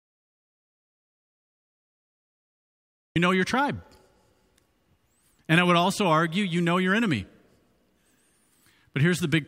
know your tribe. And I would also argue you know your enemy. But here's the big